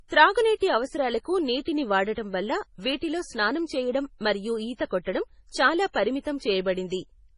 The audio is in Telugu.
త్రాగునీటి అవసరాలకు నీటిని వాడటం వల్ల వీటిలో స్నానం చేయడం మరియు ఈత కొట్టడం చాలా పరిమితం చేయబడింది.